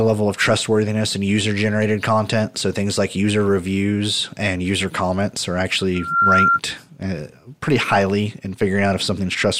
level of trustworthiness in user generated content. So things like user reviews and user comments are actually ranked uh, pretty highly in figuring out if something's